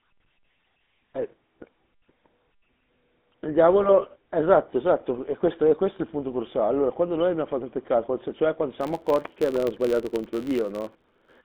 eh, Il diavolo, esatto, esatto, e questo, e questo è il punto cruciale. Allora, quando noi abbiamo fatto il peccato, quando- cioè quando siamo accorti che abbiamo sbagliato contro Dio, no?